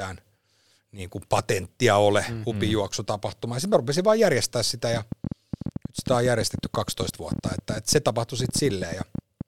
niin kuin patenttia ole, mm-hmm. hupijuoksutapahtuma. Ja sitten mä rupesin vaan järjestää sitä ja nyt sitä on järjestetty 12 vuotta, että, että se tapahtui sitten silleen ja,